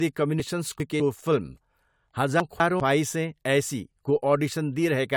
कम्युनिकेसन्सको film Hazaaron Khwaishein ऐसीको audition दिइरहेका